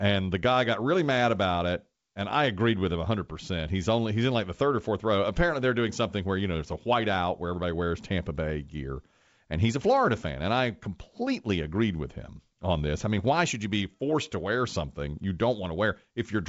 And the guy got really mad about it. And I agreed with him 100%. He's only he's in like the third or fourth row. Apparently they're doing something where you know there's a whiteout where everybody wears Tampa Bay gear and he's a Florida fan and I completely agreed with him on this. I mean, why should you be forced to wear something you don't want to wear if you're